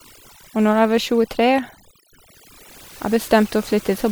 Og når jeg var tjuetre, jeg bestemte å flytte